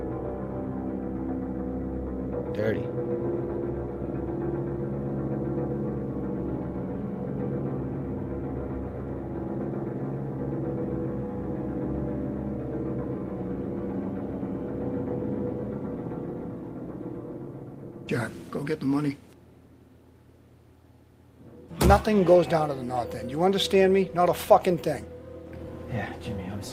Jack, go get the money. Nothing goes down to the north end. You understand me? Not a fucking thing. Yeah, Jimmy, I'm